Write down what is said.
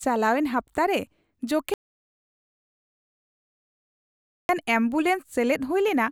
ᱪᱟᱞᱟᱣᱮᱱ ᱦᱟᱯᱛᱟ ᱨᱮ ᱡᱚᱠᱷᱮᱡ ᱜᱟᱱ ᱮᱹᱢᱵᱩᱞᱮᱱᱥ ᱥᱮᱞᱮᱫ ᱦᱩᱭ ᱞᱮᱱᱟ